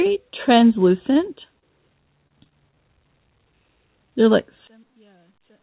translucent. They're like some yeah, they're